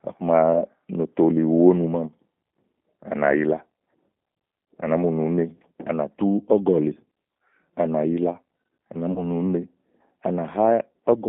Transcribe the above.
ɔkuma no toli owónu mámi úni à nà yila, à náa mu ni ùú ne, úni à nà tú ɔ̀gɔ̀ lèe à nà yila à nàá ni ùú ne à nà ha ɔ́gɔ̀